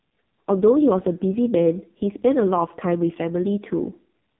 although he was A busy man he spent A lot of time with family too